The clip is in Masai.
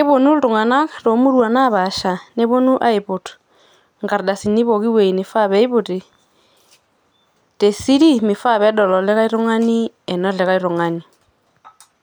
Keponu iltunganak tomuruan naapaasha neponu aiput inkardasini pooki wuei nifaa peiputi te siri meifa pedol oltungani enolikae tungani